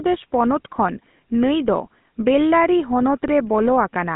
ᱯᱨᱚᱫᱮᱥ ᱯᱚᱱᱚᱛ ᱠᱷᱚᱱ ᱱᱟᱹᱭ ᱫᱚ ᱵᱮᱞᱞᱟᱨᱤ ᱦᱚᱱᱚᱛ ᱨᱮ ᱵᱚᱞᱚ ᱟᱠᱟᱱᱟ